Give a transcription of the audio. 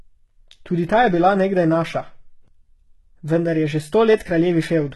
Tudi ta je bila nekdaj naša, vendar je že sto let kraljevi fevd.